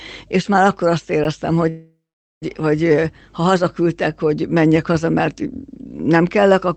és már akkor azt éreztem, hogy, hogy ha hazaküldtek, hogy menjek haza, mert nem kellek,